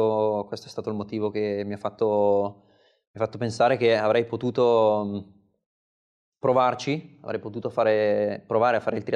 questo, questo, è stato il motivo che mi ha, fatto, mi ha fatto pensare che avrei potuto provarci, avrei potuto fare, provare a fare il